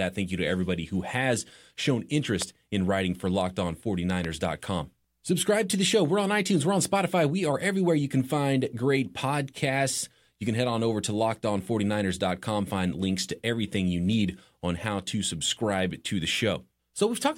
that. Thank you to everybody who has shown interest in writing for lockedon49ers.com. Subscribe to the show. We're on iTunes, we're on Spotify, we are everywhere you can find great podcasts. You can head on over to lockedon49ers.com, find links to everything you need on how to subscribe to the show. So we've talked